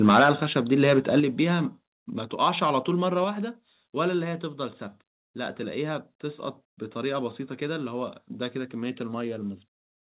المعلقة الخشب دي اللي هي بتقلب بيها ما تقعش على طول مرة واحدة ولا اللي هي تفضل ثابتة لا تلاقيها بتسقط بطريقة بسيطة كده اللي هو ده كده كمية المية المظبوطة